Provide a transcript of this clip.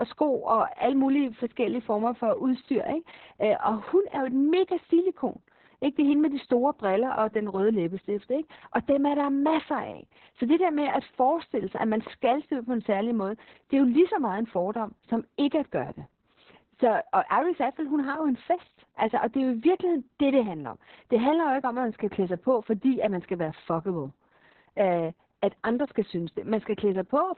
og sko og alle mulige forskellige former for udstyr. Ikke? Øh, og hun er jo et mega silikon. Øh, ikke? Det er hende med de store briller og den røde læbestift. Ikke? Og dem er der masser af. Så det der med at forestille sig, at man skal se ud på en særlig måde, det er jo lige så meget en fordom, som ikke at gøre det. Så, og Iris Apple, hun har jo en fest. Altså, og det er jo i virkeligheden det, det handler om. Det handler jo ikke om, at man skal klæde sig på, fordi at man skal være fuckable. Uh, at andre skal synes det. Man skal klæde sig på,